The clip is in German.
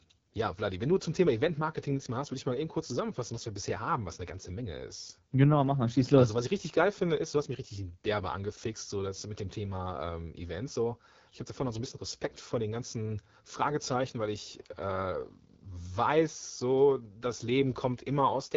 ja, Vladi, wenn du zum Thema Event-Marketing nichts mehr hast, würde ich mal eben kurz zusammenfassen, was wir bisher haben, was eine ganze Menge ist. Genau, mach mal, schieß los. Also, was ich richtig geil finde, ist, du hast mich richtig derbe angefixt, so das mit dem Thema ähm, Events. So. Ich habe davon noch so ein bisschen Respekt vor den ganzen Fragezeichen, weil ich äh, weiß, so das Leben kommt immer aus